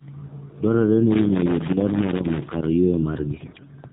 Dwarore ni winy oyud ler moromo kar yueyo margi.